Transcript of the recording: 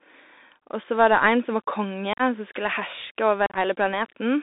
Og så var det en som var konge, og som skulle herske over heile planeten.